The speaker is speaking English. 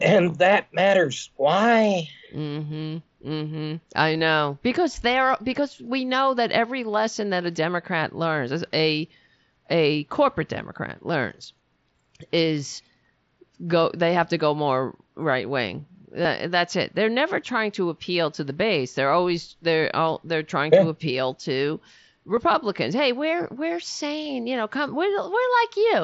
And that matters. Why? Mhm. Mhm. I know. Because they're because we know that every lesson that a democrat learns a a corporate democrat learns is go they have to go more right wing. That, that's it. They're never trying to appeal to the base. They're always they're all they're trying yeah. to appeal to Republicans. Hey, we're we're sane, you know. Come, we're we're like you,